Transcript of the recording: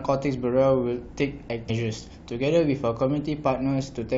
narcotics bureau will take active measures together with our community partners to